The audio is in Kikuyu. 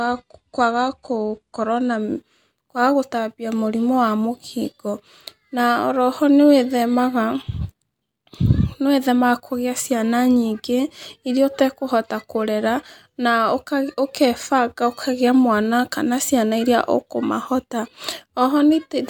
kwaga kũ kũkorwo na kwaga kũtambia mũrimũ wa mũkingo, na oro ho nĩwĩthemaga, wĩthemaga kũgĩa ciana nyingĩ iria ũtekũhota kũrera, na ũko ũkebanga ũkagĩa mwana kana ciana iria ũkũmahota, oho nĩũteithagia